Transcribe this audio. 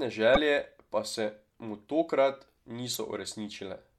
želje pa se mu tokrat niso uresničile.